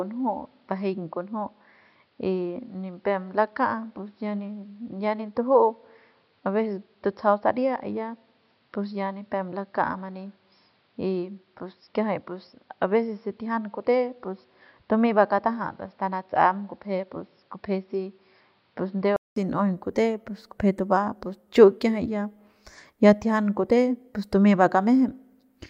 kunju bajeiñ kunju y nipem laka pus ya ya nintuju' a veces tutsajau saria y ya pus ya nipem laka mani y pus kiajay pus a veces se tijian kute pus tumey bakatajat asta natsa'am kupeje pus kupeje si pus ndeu si n'ujuñ kute pus kup'je tuba pus chu kiajay ya ya tijian kute pus tumey bakamejem